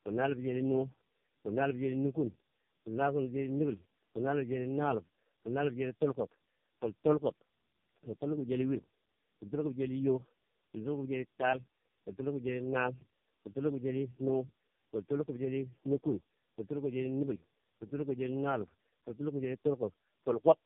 fulnaaləb jeli nu, fulnaaləb jeli nukun, fulnaagələb jeli nəbəl, fulnaaləb jeli naaləb, fulnaaləb jeli tulkub. Fultəlkub, fultəlkub jeli win. fultəlkub jeli yo. fultəlkub jelinaal. fultəlkub jeli nu. fultəlkub jeli nukun, fultəlkub jeli nəbəl. fultəlkub jeli naaləb, fultəkub jeli təlkub. fulkub.